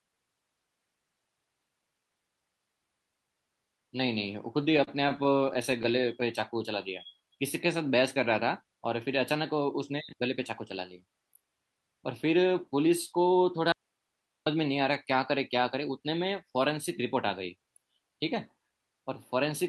नहीं नहीं वो खुद ही अपने आप ऐसे गले पे चाकू चला दिया किसी के साथ बहस कर रहा था और फिर अचानक उसने गले पे चाकू चला लिया और फिर पुलिस को थोड़ा समझ में नहीं आ रहा क्या करे क्या करे उतने में फॉरेंसिक रिपोर्ट आ गई ठीक है और फॉरेंसिक